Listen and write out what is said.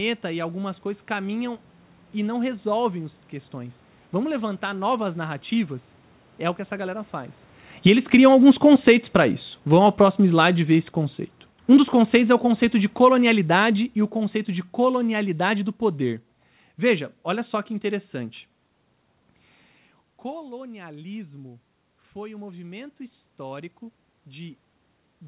e algumas coisas caminham e não resolvem as questões. Vamos levantar novas narrativas? É o que essa galera faz. E eles criam alguns conceitos para isso. Vão ao próximo slide ver esse conceito. Um dos conceitos é o conceito de colonialidade e o conceito de colonialidade do poder. Veja, olha só que interessante. Colonialismo foi um movimento histórico de